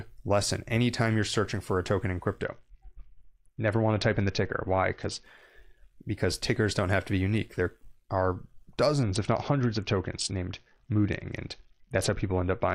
lesson. Anytime you're searching for a token in crypto, never want to type in the ticker. Why? Because because tickers don't have to be unique. There are dozens, if not hundreds, of tokens named Mudang, and that's how people end up buying